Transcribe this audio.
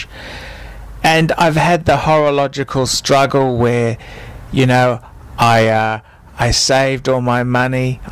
and I've had the horological struggle where, you know, I uh, I saved all my money.